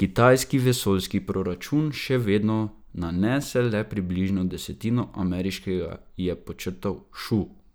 Kitajski vesoljski proračun še vedno nanese le približno desetino ameriškega, je podčrtal Šu.